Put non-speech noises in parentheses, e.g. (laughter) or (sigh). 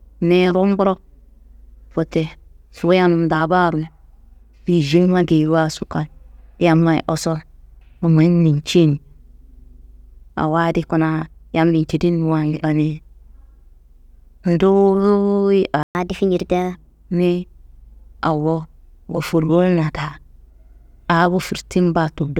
niyi rumburo wote wuyanum daa baaro (unintelligible) geyiwaso kal, yammayi usu (unintelligible) awo adi kuna yammi cedinwami. (unintelligible) Nduwuyi aa difi njirdia niyi awo gofurunna daa aa gofurtin baa tulloso